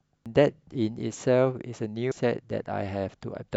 and that in itself is a new mindset that I have to adopt